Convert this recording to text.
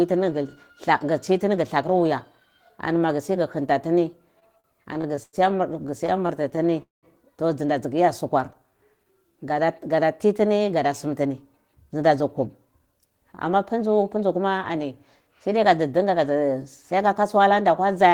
tini ghudha kur anai wuya ani magu si gu hunta tini gusiya mirti tini toh dzinda dzu kuya sukuar gada ntiti gada sumntini nat nzi nda nzu kum ama pundzu kuma dzu sunda see aka kasuwa laka aldadne